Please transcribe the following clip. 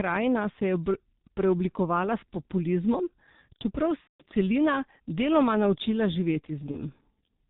krajina se je preoblikovala s populizmom, čeprav se celina deloma naučila živeti z njim.